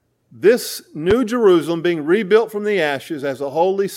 This new Jerusalem, being rebuilt from the ashes as a holy